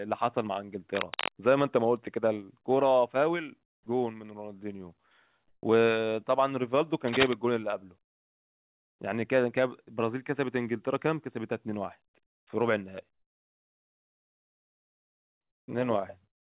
اللي حصل مع انجلترا زي ما انت ما قلت كده الكرة فاول جون من رونالدينيو وطبعا ريفالدو كان جايب الجون اللي قبله يعني كده كده البرازيل كسبت انجلترا كام كسبتها 2-1 في ربع النهائي 2-1